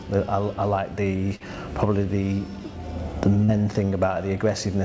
I, I like the probably the the men thing about it, the aggressiveness